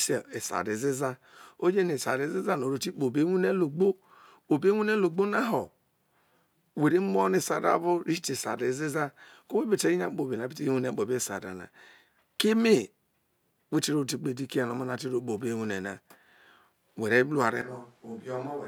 te esa da ezeza uje no esada ezeza no ore kpo obo̱ ewune logbo obo ewune logbo h were mu no esade o̱vo rite esada ezeza no we be te wune kpo be sada o̱vona kame wo̱ tiro kpo obo ewune na were kpo bo were lu uwara jo fio oba omo